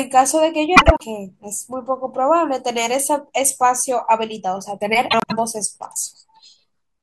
en caso de que llueva, que es muy poco probable, tener ese espacio habilitado, o sea, tener ambos espacios.